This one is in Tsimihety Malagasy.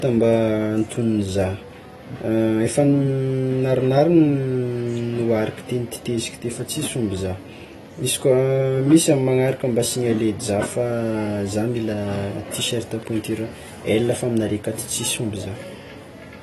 antonony zah efa naronaro ny nohariko teo niteteziko fa tsisy omby zah, izy koa misy amy magnaraka mba signaleo edy zah mila tiserta pointure L fa aminareo akato tsisy omby zah.